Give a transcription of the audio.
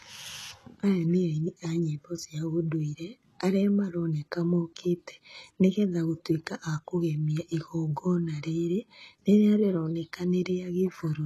Aya nĩ aini a nyĩmbo cia ũndũire, arĩa maroneka mokĩte nĩgetha gũtuĩka a kũgemia igongona rĩrĩ, rĩrĩa rĩroneka nĩrĩa gĩburũri,